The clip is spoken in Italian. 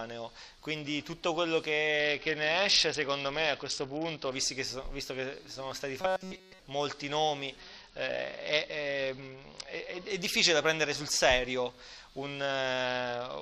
Quindi tutto quello che, che, ne esce, secondo me, a questo punto, che so, visto che sono stati fatti molti nomi, eh, è, è, mm, è, difficile da prendere sul serio un, eh,